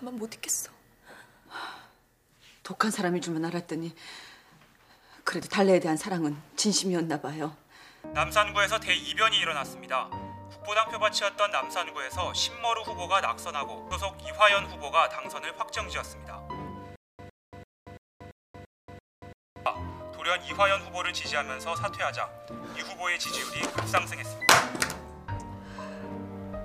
가만 못 있겠어. 독한 사람일 줄만 알았더니 그래도 달래에 대한 사랑은 진심이었나 봐요. 남산구에서 대이변이 일어났습니다. 국보당 표밭이었던 남산구에서 신머루 후보가 낙선하고 무소속 이화연 후보가 당선을 확정지었습니다. 후보가 돌연 이화연 후보를 지지하면서 사퇴하자 이 후보의 지지율이 급상승했습니다.